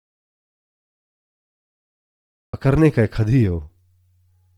kar nekaj kadijo ...